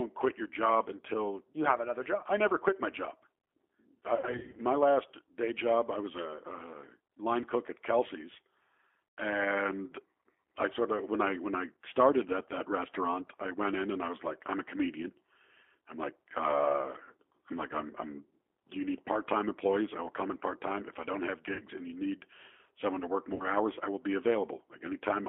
don't quit your job until you have another job. I never quit my job. I, I my last day job, I was a, a line cook at Kelsey's and I sort of when I when I started at that restaurant, I went in and I was like, I'm a comedian. I'm like, uh, I'm like, I'm, I'm, you need part time employees. I will come in part time. If I don't have gigs and you need someone to work more hours, I will be available. Like anytime